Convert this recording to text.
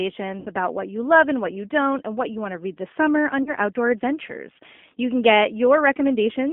recommendations about what you love and what you don't, and what you want to read this summer on outdoor adventures. You can get your recommendations